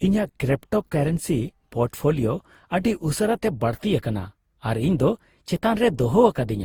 ᱤᱧᱟᱹᱜ cryptocurrency portfolio ᱟᱹᱰᱤ ᱩᱥᱟᱹᱨᱟᱛᱮ ᱵᱟᱹᱲᱛᱤ ᱟᱠᱟᱱᱟ, ᱟᱨ ᱤᱧᱫᱚ ᱪᱮᱛᱟᱱ ᱨᱮᱭ ᱫᱚᱦᱚ ᱟᱠᱟᱫᱤᱧᱟᱹ